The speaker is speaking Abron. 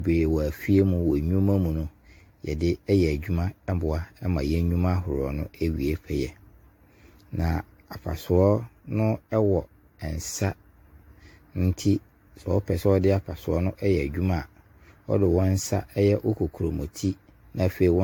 bebree wɔ afie mu a, wɔn nnwuma mu a wɔde di dwuma ma wɔn nnwuma ahoroɔ no ɛwie pɛyɛ. Na apasoɔ no wɔ nsa nti sɛ wo pɛ sɛ wo de apasoɔ no ɛyɛ adwuma a, wo de wo nsa ɛyɛ wo kokromoti na afei wo